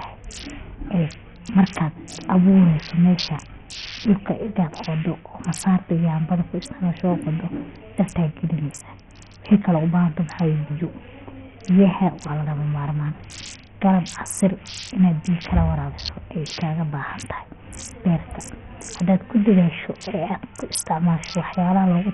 lahayd ee markaad abuureyso mayhsha dhulka igaga koodo. Masaartu iyo Jaambada ku istamaashoo koodo dartay gidanaysa. Wixii kale u baahan tu waxawe biyo. biyaha, waad alaga maarmaan. Galab asr inaad biya kala waraabo ay kaaga baahan tahay beerta. Haddaad ku digaysho e ku isticmaasho waxyaalla loogu